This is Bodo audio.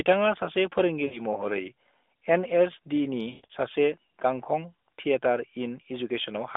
बिथाङा सासे फोरोंगिरि महरै एन.एस.डि.नि सासे गांखं, थिएटर इन एजुकेशनआव